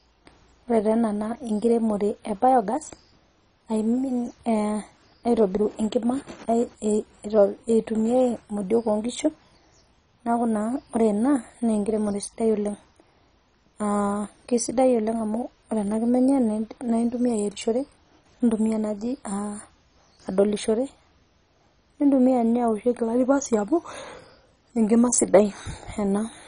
Ore taa ena inkiremore e biogas i mean aitobiru enkima aitumiya moduok onkishu naaku naa ore ina naa inkiremore sidai oleng, kesidai oleng amuore ana inkima enye naa intumiya ayerishore, nintumiya naji adolishore, nintumiya neosheki pasi amu enkima sidai ena